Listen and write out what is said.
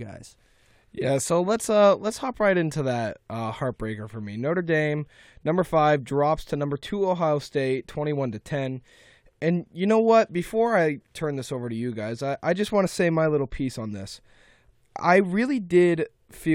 guys. Yeah, so let's uh let's hop right into that uh, heartbreaker for me. Notre Dame, number five, drops to number two Ohio State, twenty-one to ten. And you know what? Before I turn this over to you guys, I, I just want to say my little piece on this. I really did feel